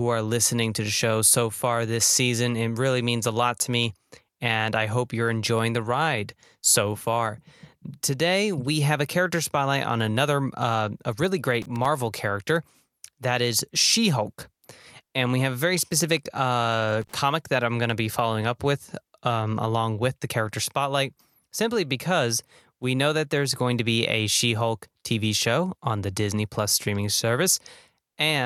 are listening to the show so far this season. It really means a lot to me. And I hope you're enjoying the ride so far. Today, we have a character spotlight on another, uh, a really great Marvel character that is She Hulk. And we have a very specific uh, comic that I'm going to be following up with um, along with the character spotlight, simply because we know that there's going to be a She Hulk TV show on the Disney Plus streaming service. And